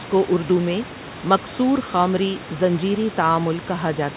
کو اردو میں مکـثـورخامری زنجیری تعامل کہا جاتا